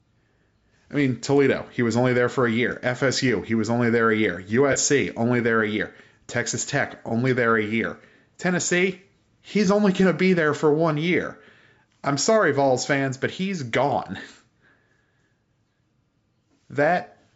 I mean, Toledo, he was only there for a year. FSU, he was only there a year. USC, only there a year. Texas Tech, only there a year. Tennessee, he's only going to be there for one year. I'm sorry, Vols fans, but he's gone. that